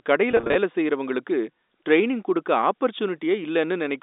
கடையில வேலை செய்றவங்களுக்கு டிரெய்னிங் கொடுக்க ஆஃபர்சூனிட்டியே இல்லன்னு